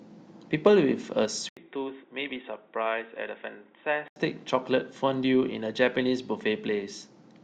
people with a sweet tooth may be surprised at a fantastic chocolate fondue in a Japanese buffet place